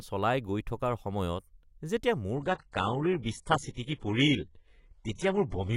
চলাই গৈ থকাৰ সময়ত যেতিয়া মোৰ গাত কাউৰিৰ বিষ্ঠা ছিটিকি পৰিল তেতিয়া মোৰ বমি